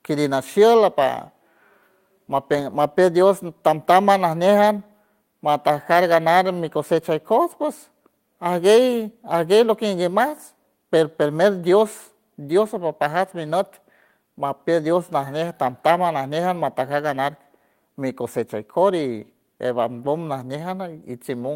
kiri na shield apa mape mape dios tamtam najñe jan mataj jar ganar mi cosecha ikojts ps ajguey ajguey lo que ñimas per permer dios dios ropajar mi nut mapey dios najñe tamtam najñe jan ganar mi cosecha ijkor y eban ngon najñe jan ichimon,